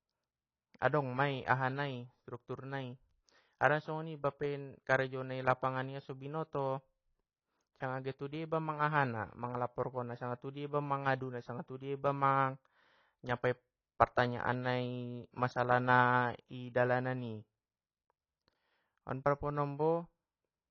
adong mai aha nai struktur nai, harana songon iba pe karejo na ilapangan i so binoto sanga get tu dia iba mang aha na mang laporkon na sanga tudia iba mangaduna sanga tudia iba mang nyapai partanyaan nai masalah na i dalanan i, on manombo